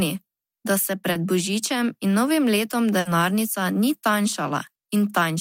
da se pred božičem in novim letom denarnica ni tanjšala in